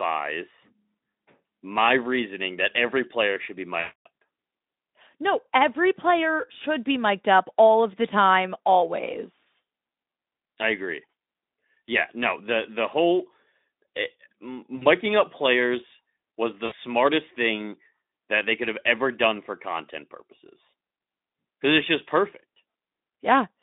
my reasoning that every player should be miked up. No, every player should be miked up all of the time, always. I agree. Yeah, no, the the whole eh, miking up players was the smartest thing that they could have ever done for content purposes. Cuz it's just perfect. Yeah.